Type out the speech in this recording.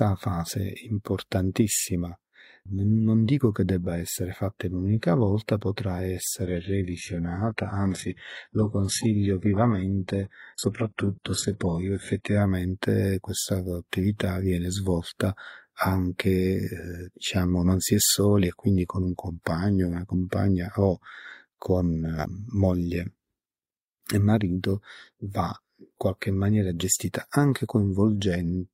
fase importantissima non dico che debba essere fatta in un'unica volta, potrà essere revisionata, anzi lo consiglio vivamente, soprattutto se poi effettivamente questa attività viene svolta anche, eh, diciamo, non si è soli e quindi con un compagno, una compagna o con eh, moglie e marito va in qualche maniera gestita anche coinvolgendo